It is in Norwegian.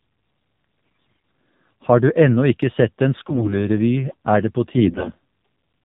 Har du ennå ikke sett en skolerevy, er det på tide.